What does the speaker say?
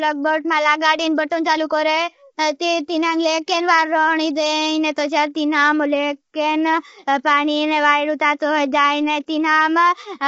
फ्लगबोट मा लगाड़ेन बटों चालू करे। ती तीनांग लेकेन वार रोहनी देन। तोछे ती नांग लेकेन पानीने वाईड़ू तातू हो जाएने ती